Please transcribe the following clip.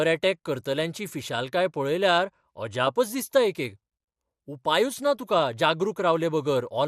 Attack करतल्यांची फिशालकाय पळयल्यार अजापच दिसता एकेक. उपायूच ना तुका जागरूक रावलेबगर